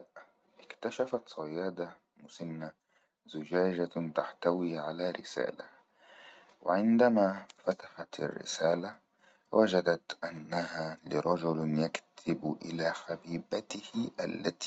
اكتشفت صيادة مسن زجاجةن تحتوي على رسالة وعندما فتحت الرسالة وجدت أنها لرجل يكتب إلى حبيبته التي